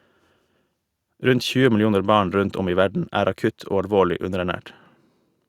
Rundt 20 millioner barn rundt om i verden er akutt og alvorlig underernært.